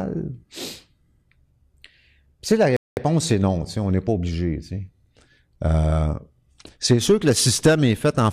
Tu sais, la réponse c'est non, tu on n'est pas obligé. Euh, c'est sûr que le système est fait en